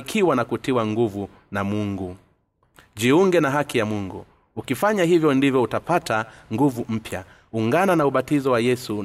na kutiwa nguvu na mungu jiunge na haki ya mungu ukifanya hivyo ndivyo utapata nguvu mpya ungana na ubatizo wa yesu